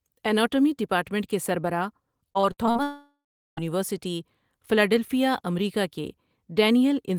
anatomy department کے سربراہ اور تھامس یونیورسٹی فایلاڈلفیا امریکا کے ڈینیل انسٹی